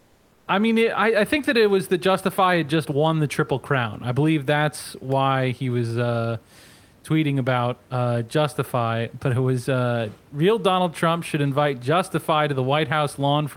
I mean, it, I, I think that it was the Justify had just won the Triple Crown. I believe that's why he was uh, tweeting about uh, Justify. But it was uh, real Donald Trump should invite Justify to the White House lawn for